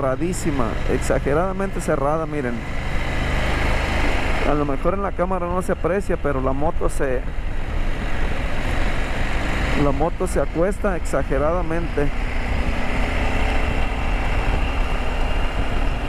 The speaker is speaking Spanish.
cerradísima, exageradamente cerrada, miren. A lo mejor en la cámara no se aprecia, pero la moto se... La moto se acuesta exageradamente.